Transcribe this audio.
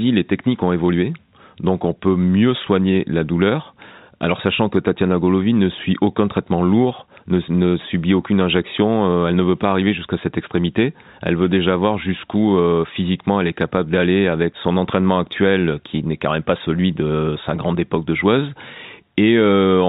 les techniques ont évolué. Donc on peut mieux soigner la douleur. Alors sachant que Tatiana Golovin ne suit aucun traitement lourd, ne, subit aucune injection, euh, elle ne veut pas arriver jusqu'à cette extrémité. Elle veut déjà voir jusqu'où euh, physiquement elle est capable d'aller avec son entraînement actuel, qui n'est quand même pas celui de sa grande époque de joueuse, et euh,